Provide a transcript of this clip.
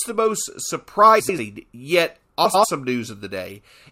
the most surprising yet awesome news of the day